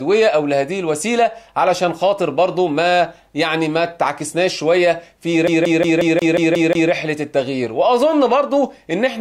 الأدوية أو لهذه الوسيلة علشان خاطر برضو ما يعني ما تعكسناش شوية في رحلة التغيير وأظن برضو إن إحنا